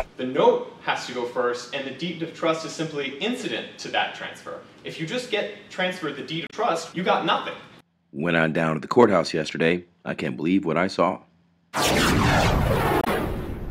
the note has to go first, and the deed of trust is simply incident to that transfer. If you just get transferred the deed of trust, you got nothing. When I down to the courthouse yesterday, I can't believe what I saw.